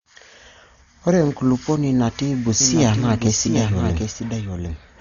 Ore enkulupuoni natii Busia NAA keidai oleng.